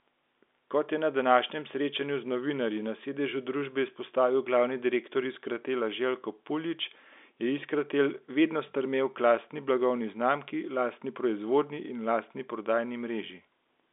Kot je na današnjem srečanju z novinarji na sedežu družbe izpostavil glavni direktor Iskratela Željko Puljić, je Iskratel vedno stremel k lastni blagovni znamki, lastni proizvodnji in lastni prodajni mreži.